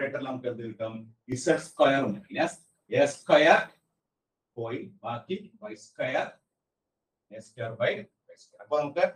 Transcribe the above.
ന്യൂമറേറ്ററിൽ നമുക്ക് എന്ത് കിട്ടും z square minus s square പോയി ബാക്കി y square s square by y square അപ്പോൾ നമുക്ക്